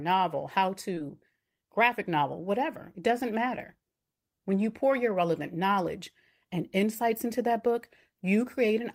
novel, how to, graphic novel, whatever. It doesn't matter. When you pour your relevant knowledge and insights into that book, you create an